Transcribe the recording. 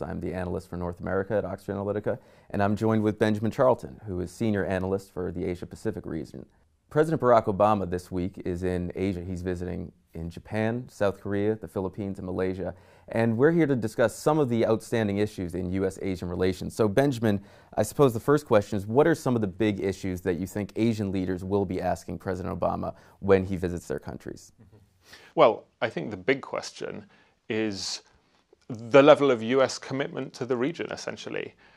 I'm the analyst for North America at Oxford Analytica, and I'm joined with Benjamin Charlton, who is senior analyst for the Asia Pacific region. President Barack Obama this week is in Asia. He's visiting in Japan, South Korea, the Philippines, and Malaysia. And we're here to discuss some of the outstanding issues in U.S. Asian relations. So, Benjamin, I suppose the first question is what are some of the big issues that you think Asian leaders will be asking President Obama when he visits their countries? Mm -hmm. Well, I think the big question is the level of US commitment to the region, essentially.